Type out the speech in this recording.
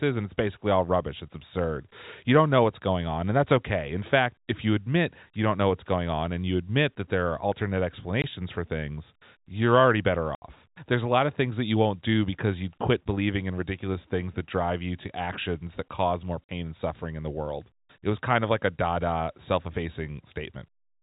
is. And it's basically all rubbish. It's absurd. You don't know what's going on, and that's okay. In fact, if you admit you don't know what's going on and you admit that there are alternate explanations for things, you're already better off. There's a lot of things that you won't do because you would quit believing in ridiculous things that drive you to actions that cause more pain and suffering in the world. It was kind of like a Dada self effacing statement.